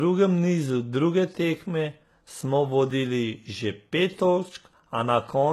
drugem nizu druge tekme smo vodili že pet točk, a na